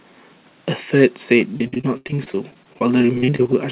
A third said they do not think so while the remainder were